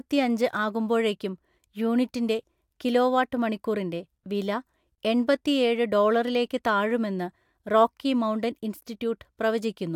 ആകുമ്പോഴേക്കും യൂണിറ്റിൻ്റെ (കിലോവാട്ട് മണിക്കൂറിൻ്റെ) വില, എണ്‍പത്തിഏഴ് ഡോളറിലേക്ക് താഴുമെന്ന് റോക്കി മൗണ്ടൻ ഇൻസ്റ്റിറ്റ്യൂട്ട് പ്രവചിക്കുന്നു.